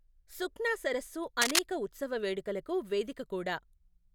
సుఖ్నా సరస్సు అనేక ఉత్సవ వేడుకలకు వేదిక కూడా.